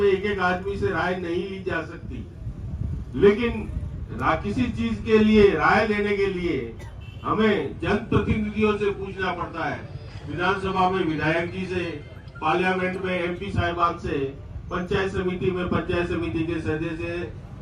में एक एक आदमी से राय नहीं ली जा सकती लेकिन किसी चीज के लिए राय लेने के लिए हमें जनप्रतिनिधियों से पूछना पड़ता है विधानसभा में विधायक जी से पार्लियामेंट में एमपी साहिबान से पंचायत समिति में पंचायत समिति के सदस्य